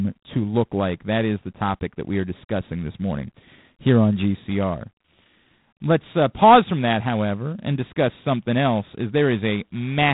to look like? That is the topic that we are discussing this morning here on GCR. Let's uh, pause from that, however, and discuss something else, as there is a massive